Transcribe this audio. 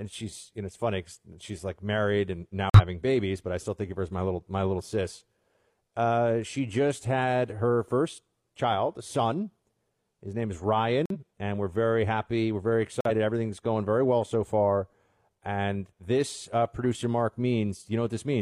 and she's, you know, it's funny, she's like married and now having babies, but I still think of her as my little, my little sis. Uh, she just had her first child, a son, his name is Ryan, and we're very happy. We're very excited. Everything's going very well so far. And this uh, producer Mark means, you know what this means,